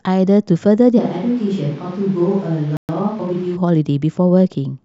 either to further their education or to go a long overdue holiday before working